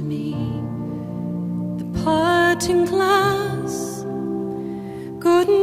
parting clouds.